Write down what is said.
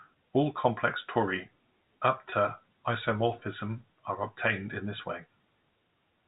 All complex tori, up to isomorphism, are obtained in this way.